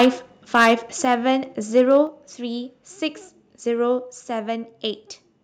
five seven Zero three six Zero seven eight